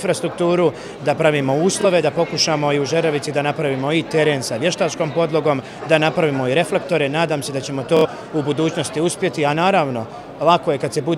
infrastrukturu, da pravimo uslove, da pokušamo i u Žerovici da napravimo i teren sa vještačkom podlogom, da napravimo i reflektore, nadam se da ćemo to u budućnosti uspjeti, a naravno lako je kad se bude